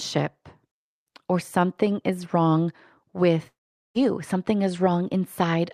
or something is wrong with you. Something is wrong inside